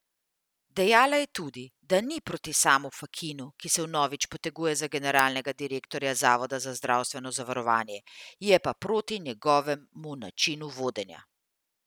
Dejala je tudi, da ni proti Samu Fakinu, ki se vnovič poteguje za generalnega direktorja Zavoda za zdravstveno zavarovanje, je pa proti njegovemu načinu vodenja.